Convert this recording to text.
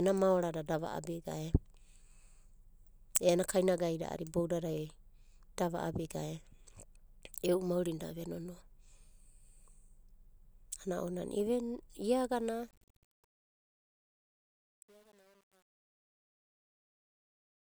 ena maorada da va'abi gae e'u maurina da venonoa. Ana ounanai iven iagana iagana aonanai a'ana ia